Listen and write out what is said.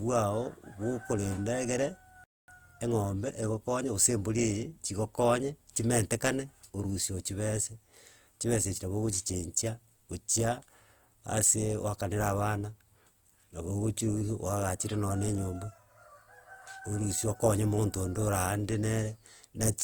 bwao. bokorenda egere engombe egokonye gose embori eye. chingokonye chimentekane. Orusi oo chibese. Chibese ichi nabo ogochichechia gochia ase goakanera abana. nabo ogochie ogachere noenya enyomba. Erusi okonye omonto ande ore ande nere